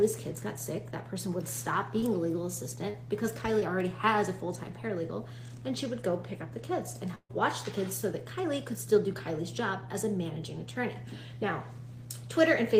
kids got sick that person would stop being a legal assistant because kylie already has a full-time paralegal and she would go pick up the kids and help watch the kids so that kylie could still do kylie's job as a managing attorney now Twitter and